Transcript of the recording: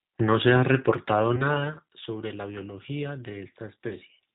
No se ha reportado nada sobre la biología de esta especie.